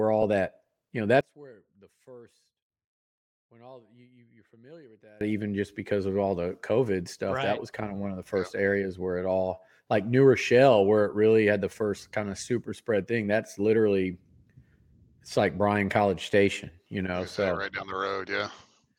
where all that, you know, that's where the first. When all you, you you're familiar with that, even just because of all the COVID stuff, right. that was kind of one of the first areas where it all, like New Rochelle, where it really had the first kind of super spread thing. That's literally it's like Bryan College Station, you know. So right down the road, yeah.